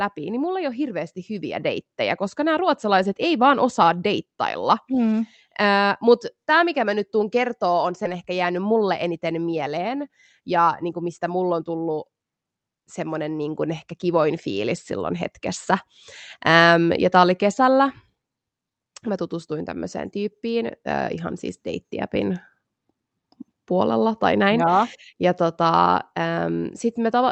läpi, niin mulla ei ole hirveästi hyviä deittejä, koska nämä ruotsalaiset ei vaan osaa deittailla. Mm. Äh, Mutta tämä, mikä mä nyt tuun kertoa, on semmoinen, on ehkä jäänyt mulle eniten mieleen ja niin kuin mistä mulla on tullut semmoinen niin kuin ehkä kivoin fiilis silloin hetkessä. Ähm, ja tämä oli kesällä. Mä tutustuin tämmöiseen tyyppiin, äh, ihan siis deittiäpin puolella tai näin. Ja, Ja tota, ähm, sitten me tava-